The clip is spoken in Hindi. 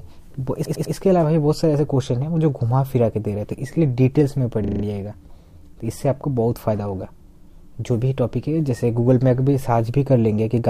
इसके अलावा भी बहुत सारे ऐसे क्वेश्चन हैं जो घुमा फिरा के दे रहे थे इसलिए डिटेल्स में पढ़िएगा तो इससे आपको बहुत फ़ायदा होगा जो भी टॉपिक है जैसे गूगल मैप भी सर्च भी कर लेंगे कि